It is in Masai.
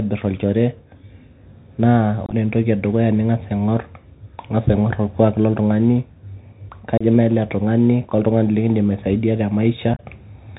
olchore ,naa ore entoki edukuya ningas aingor , ingas aingor orkwak loltungani , kamaa ele tungani ,ke oltungani likidim aisaidia te maisha